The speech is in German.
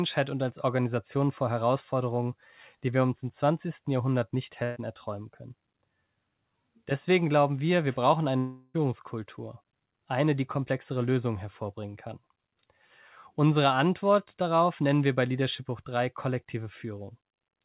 Menschheit und als Organisation vor Herausforderungen, die wir uns im 20. Jahrhundert nicht hätten erträumen können. Deswegen glauben wir, wir brauchen eine Führungskultur, eine, die komplexere Lösungen hervorbringen kann. Unsere Antwort darauf nennen wir bei Leadership hoch 3 kollektive Führung.